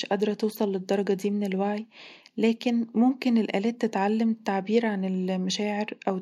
قادرة توصل للدرجة دي من الوعي، لكن ممكن الآلات تتعلم التعبير عن المشاعر أو